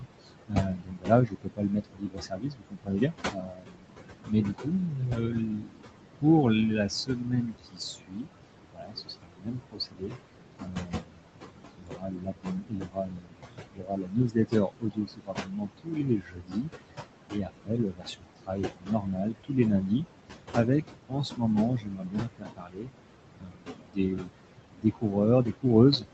donc voilà, je ne peux pas le mettre en libre service, vous comprenez bien. mais du coup, pour la semaine qui suit, voilà, ce sera le même procédé. il, y aura il, y aura il y aura la newsletter audio sous forme de moment tous les jeudis. Et après, la version trial normale tous les lundis avec en ce moment, j'aimerais bien faire parler euh, des, des, coureurs, des coureuses.